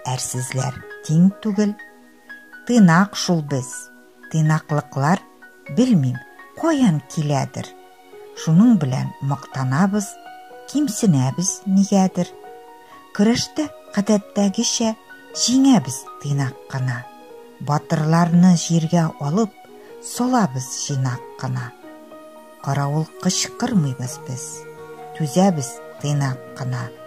әрсізләр тең түгіл. Тынақ шул біз Тыйнақлықлар білмейм, қоян келәдір. шуның белән мақтанабыз біз нигәдер көрәштә гадәттәгечә жиңәбез тыйнак қана батырларны жерге алып солабыз жинақ қана қарауылқы шықырмайбыз біз төзәбіз тыйнақ қана